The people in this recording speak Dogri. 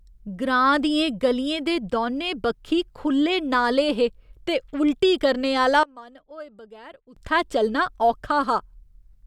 ग्रांऽ दियें ग'लियें दे दौनें बक्खी खु'ल्ले नाले हे ते उल्टी करने आह्‌ला मन होए बगैर उत्थै चलना औखा हा।